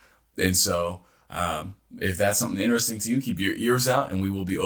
And so, um, if that's something interesting to you, keep your ears out and we will be